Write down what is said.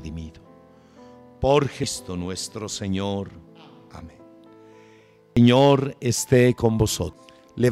has redimido. Por Jesucristo nuestro Señor. Señor esté con vosotros.